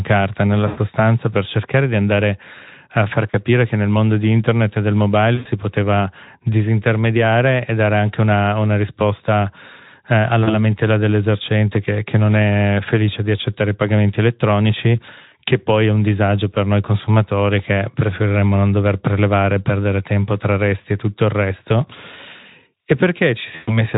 carta nella sostanza per cercare di andare a far capire che nel mondo di internet e del mobile si poteva disintermediare e dare anche una, una risposta eh, alla lamentela dell'esercente che, che non è felice di accettare i pagamenti elettronici, che poi è un disagio per noi consumatori che preferiremmo non dover prelevare, perdere tempo tra resti e tutto il resto. E perché ci siamo messi a